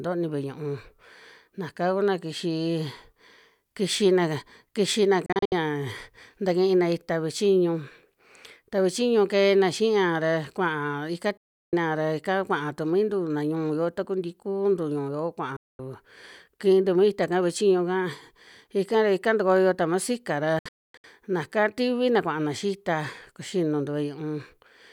ntoni ve'e ñu'ú naka kuna kixii, kixina, xixina'ka ya takina ita ve'e chiñu, ta ve'e chiñu keena xiya ra kuaa ika tiina ra ika kuaa tu mintu na ñuun yo'o ta kuu tikuntu ñuun yoo kuantu kiintu mi ita'ka ve'e chiñu'ka, ika ra ika tukuyo ta musica ra naka tivi kuana xii ita, ku xinuntu ve'e ñu'ún,